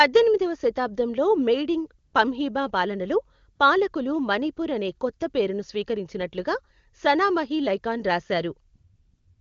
పద్దెనిమిదవ శతాబ్దంలో మెయిడింగు పమ్హీబా పాలనలో పాలకులు మణిపూర్ అనే కొత్త పేరును స్వీకరించినట్లుగా సనామహి లైకాన్ రాశారు.